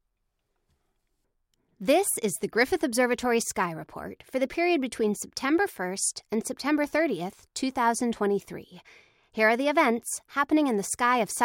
This is the Griffith Observatory Sky Report for the period between September 1st and September 30th, 2023. Here are the events happening in the sky of